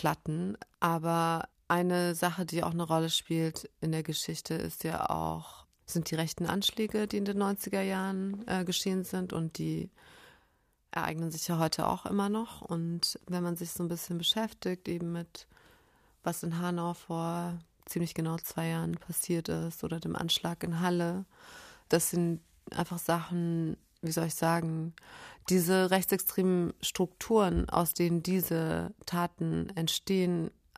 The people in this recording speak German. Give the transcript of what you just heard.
Platten. Aber eine Sache, die auch eine Rolle spielt in der Geschichte, ist ja auch sind die rechten Anschläge, die in den 90er Jahren äh, geschehen sind und die ereignen sich ja heute auch immer noch. Und wenn man sich so ein bisschen beschäftigt, eben mit was in Hanau vor ziemlich genau zwei Jahren passiert ist oder dem Anschlag in Halle, das sind einfach Sachen, wie soll ich sagen, diese rechtsextremen Strukturen, aus denen diese Taten entstehen,